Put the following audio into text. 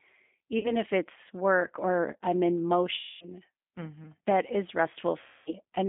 even if it's work or I'm in motion, mm-hmm. that is restful And